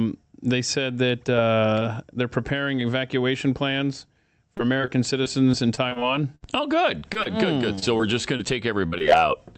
they said that uh, they're preparing evacuation plans for American citizens in Taiwan. Oh, good, good, mm. good, hmm. good. So we're just going to take everybody out.